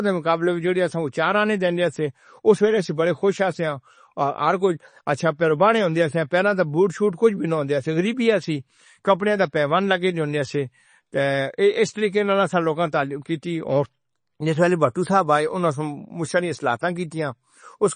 دے مقابلے وچ جیڑے اسساں او چار آنے دینے سے، اوس ویلے اسساں بڑے خوش آ سیاں، اچھا، ہر کج۔ اچھا پھر بانے ہوندیا سیاں، پیراں دے بوٹ شوٹ کج وی نی ہوندے سے، غریبی آ سی۔ کپڑے دے پیوند لگے ہوندیا سے۔ تے اس طریقے نال اسساں لوکاں تعلیم کیتی اور جس ویلے بھٹو صاحب آئےاننا اسسوں مشاں دی صلاحیتاں کیتاں۔